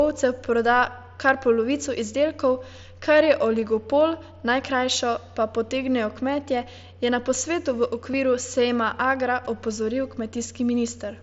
trgovcev proda kar polovico izdelkov, kar je oligopol, najkrajšo pa potegnejo kmetje, je na posvetu v okviru sejma Agra opozoril kmetijski minister.